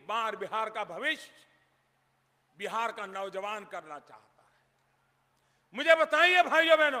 बार बिहार का भविष्य बिहार का नौजवान करना चाहता है मुझे बताइए भाइयों बहनों